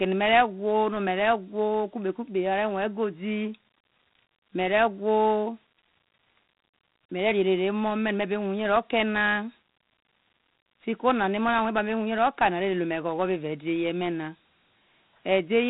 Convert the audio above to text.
no̱ mere̱ gwo me̱re̱ gwo ku kpe ku kpe a re rue̱ e̱godi mere gwo me̱re̱ re erere emo me me be rue uye role na fiki onane no̱ omo̱ na a rue no̱ me be rue uye ro̱ kai na a ve lele ome̱ ghogho evao e̱de̱ eye me na. Ede